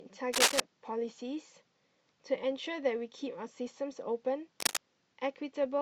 targeted policies to ensure that we keep our systems open equitable